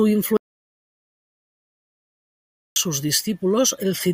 influencia sus discípulos el